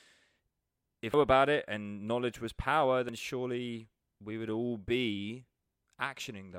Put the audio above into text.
if about it and knowledge was power, then surely we would all be actioning